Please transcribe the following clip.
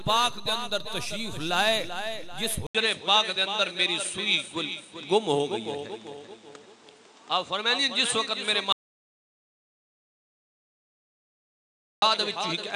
پاک دے اندر تشریف لائے جس حجر پاک دے اندر میری سوئی گل گم ہو گئی ہے آپ فرمائیں جس وقت میرے دہا دے وچ ایک